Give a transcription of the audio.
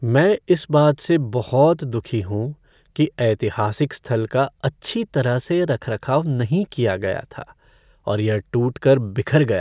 मैं इस बात से बहुत दुखी हूँ कि ऐतिहासिक स्थल का अच्छी तरह से रखरखाव नहीं किया गया था और यह टूट कर बिखर